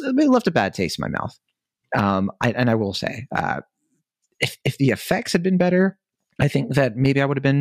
left a bad taste in my mouth um I, and i will say uh if, if the effects had been better I think that maybe I would have been